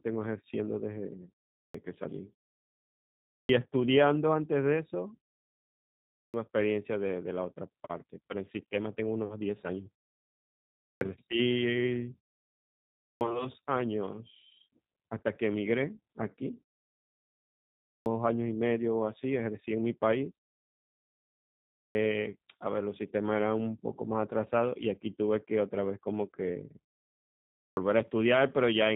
tengo ejerciendo desde, desde que salí. Y estudiando antes de eso, tengo experiencia de, de la otra parte, pero en sistema tengo unos 10 años. Ejercí como dos años hasta que emigré aquí, dos años y medio o así, ejercí en mi país. Eh, a ver, los sistemas eran un poco más atrasados y aquí tuve que otra vez como que que volver a estudiar, pero ya en